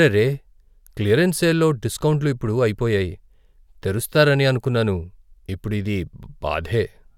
అరెరే! క్లియరెన్స్ సేల్లో డిస్కౌంట్లు ఇప్పుడు అయిపోయాయి. తెరుస్తారని అనుకున్నాను, ఇప్పుడు ఇది బాధే.